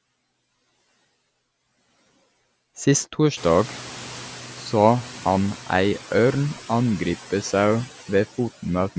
Sist torsdag så han ei ørn angripe sau ved foten av